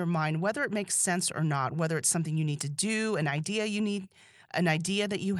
mind, whether it makes sense or not, whether it's something you need to do, an idea you need, an idea that you